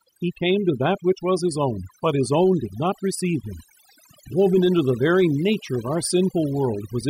he came to that which was his own, but his own did not receive him. Woven into the very nature of our sinful world was